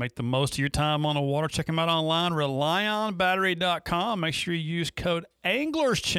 make the most of your time on the water. Check them out online, relionbattery.com. Make sure you use code Anglers